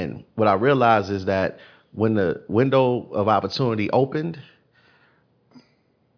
And what I realized is that when the window of opportunity opened,